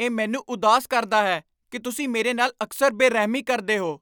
ਇਹ ਮੈਨੂੰ ਉਦਾਸ ਕਰਦਾ ਹੈ ਕਿ ਤੁਸੀਂ ਮੇਰੇ ਨਾਲ ਅਕਸਰ ਬੇਰਹਿਮੀ ਕਰਦੇ ਹੋ।